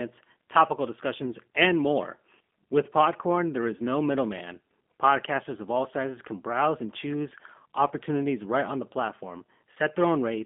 topical discussions, and more. With Podcorn, there is no middleman. Podcasters of all sizes can browse and choose opportunities right on the platform, set their own rates,